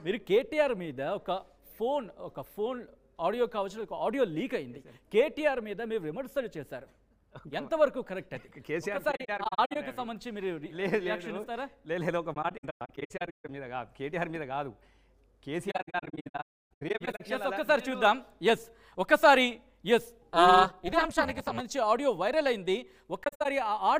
మీరు కేటీఆర్ మీద ఒక ఫోన్ ఒక ఫోన్ ఆడియో కావచ్చు ఆడియో లీక్ అయింది కేటీఆర్ మీద మీరు విమర్శలు చేశారు ఎంతవరకు కరెక్ట్ అది కేసీఆర్ ఆడియోకి సంబంధించి మీరు లేదు ఒక మాట ఏంటమ్మా కేసీఆర్ గారి మీద కాదు కేటీఆర్ మీద కాదు కేసీఆర్ గారి మీద రేపు ఎలక్షన్ ఒక్కసారి చూద్దాం ఎస్ ఒక్కసారి ఎస్ ఇదే అంశానికి సంబంధించి ఆడియో వైరల్ అయింది ఒక్కసారి ఆ